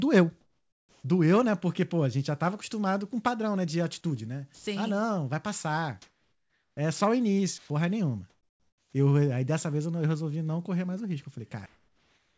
doeu. Doeu, né? Porque, pô, a gente já estava acostumado com o padrão, né? De atitude, né? Sim. Ah, não, vai passar. É só o início, porra nenhuma. Eu, aí dessa vez eu, não, eu resolvi não correr mais o risco. Eu falei, cara,